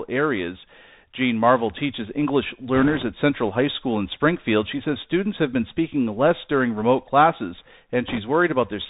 areas. Jean Marvel teaches English learners at Central High School in Springfield. She says students have been speaking less during remote classes, and she's worried about their